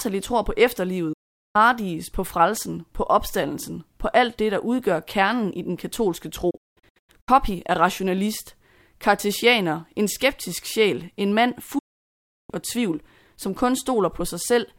tror på efterlivet, paradis, på frelsen, på opstandelsen, på alt det, der udgør kernen i den katolske tro. Kopi er rationalist, kartesianer, en skeptisk sjæl, en mand fuld og tvivl, som kun stoler på sig selv,